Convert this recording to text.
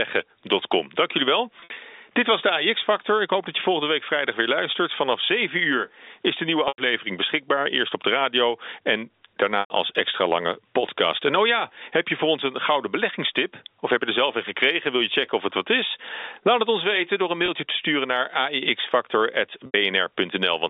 beleggen.com. Dank jullie wel. Dit was de AX-factor. Ik hoop dat je volgende week vrijdag weer luistert. Vanaf 7 uur is de nieuwe aflevering beschikbaar. Eerst op de radio en daarna als extra lange podcast. En oh ja, heb je voor ons een gouden beleggingstip? Of heb je er zelf een gekregen? Wil je checken of het wat is? Laat het ons weten door een mailtje te sturen naar aixfactor.bnr.nl. Want